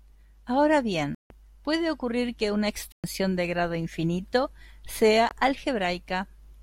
Ahora bien, puede ocurrir que una extensión de grado infinito sea algebraica.